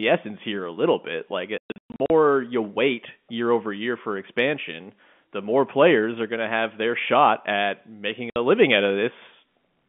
the essence here a little bit. Like uh, the more you wait year over year for expansion, the more players are going to have their shot at making a living out of this